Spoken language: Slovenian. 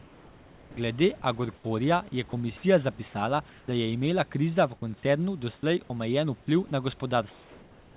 Glede Agorkorja je komisija zapisala, da je imela kriza v koncernu doslej omejen vpliv na gospodarstvo.